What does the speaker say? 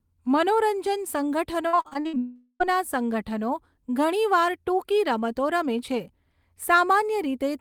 મનોરંજન સંગઠનો અને બાળકોના સંગઠનો ઘણી વાર ટૂંકી રમતો રમે છે, સામાન્ય રીતે